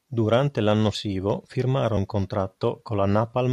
Durante l'anno successivo firmarono un contratto con la Napalm